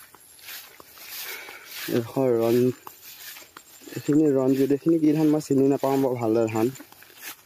ৰণ এইখিনি ৰঞ্জিত এইখিনি কি ধান মই চিনি নাপাওঁ বৰ ভালদৰে ধান